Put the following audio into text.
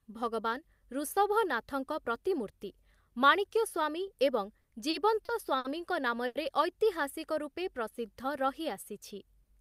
ଭଗବାନ ଋଷଭନାଥଙ୍କ ପ୍ରତିମୂର୍ତ୍ତି ମାଣିକ୍ୟସ୍ୱାମୀ ଏବଂ ଜୀବନ୍ତସ୍ୱାମୀଙ୍କ ନାମରେ ଐତିହାସିକ ରୂପେ ପ୍ରସିଦ୍ଧ ରହି ଆସିଛି ।